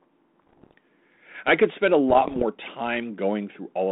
I could spend a lot more time going through all of